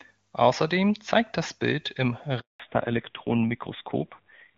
Außerdem zeigt das Bild im Rasterelektronenmikroskop